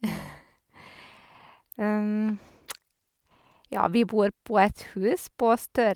Ja, vi bor på et hus på Støren.